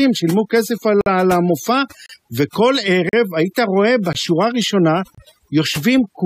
שילמו כסף על, המופע, וכל ערב היית רואה בשורה הראשונה יושבים